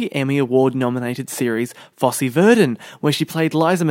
Emmy Award nominated series Fosse Verdon, where she played Liza